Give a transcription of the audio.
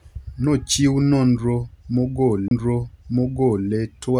nochiw nonro mogole twak